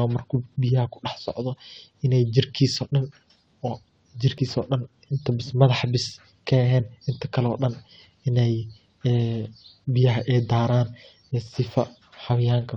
markuu biyahaa ku dheex socdoo iney jirkiiso dhaan inee jirkiiso dhaan madaaxa baas kaa eheen intaa kaalo dhaan ineey ee biyahaa eey daaran siifa xayawaanka